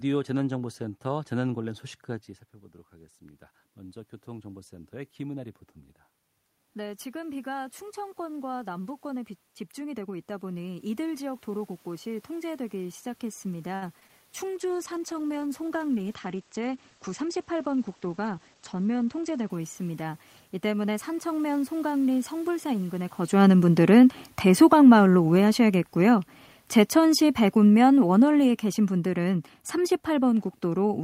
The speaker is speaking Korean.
라디오 재난정보센터 재난 관련 소식까지 살펴보도록 하겠습니다. 먼저 교통정보센터의 김은아 리포터입니다. 네, 지금 비가 충청권과 남부권에 집중이 되고 있다 보니 이들 지역 도로 곳곳이 통제되기 시작했습니다. 충주 산청면 송강리 다리째 938번 국도가 전면 통제되고 있습니다. 이 때문에 산청면 송강리 성불사 인근에 거주하는 분들은 대소강 마을로 우회하셔야겠고요. 제천시 백운면 원월리에 계신 분들은 38번 국도로